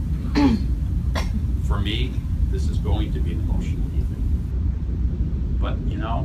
For me, this is going to be an emotional evening. But you know,